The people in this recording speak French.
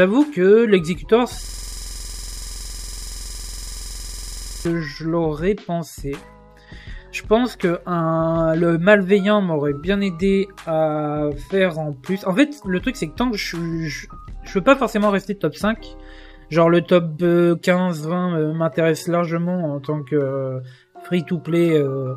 j'avoue que l'exécuteur, que je l'aurais pensé. Je pense que le malveillant m'aurait bien aidé à faire en plus. En fait, le truc c'est que tant que je, je, je, veux pas forcément rester top 5, Genre le top 15-20 euh, euh, m'intéresse largement en tant que euh, free-to-play